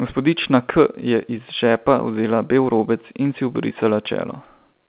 Gospodična K je iz žepa vzela bel robec in si obrisala čelo.